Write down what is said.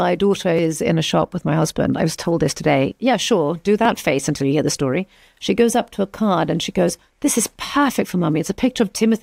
my daughter is in a shop with my husband. I was told this today. Yeah, sure. Do that face until you hear the story. She goes up to a card and she goes, This is perfect for mummy. It's a picture of Timothée,